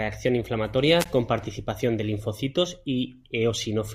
reacción inflamatoria con participación de linfocitos y eosinófilos.